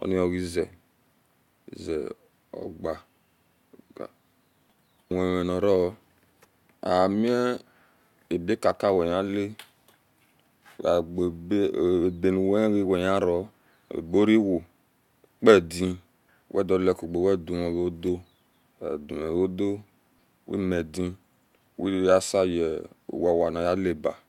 onogizi izi-ga uweminaro ami aebecaca wehita we-aebe aebeni wehiro aberiwa pidia wedolecoga wedemi vodio wedimi vodio umedi uyiata uwawa niyeleba